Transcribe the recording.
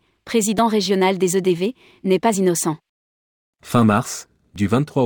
président régional des EDV, n'est pas innocent. Fin mars, du 23